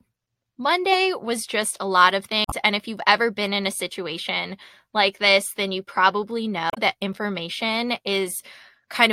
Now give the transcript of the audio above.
Monday was just a lot of things. And if you've ever been in a situation like this, then you probably know that information is kind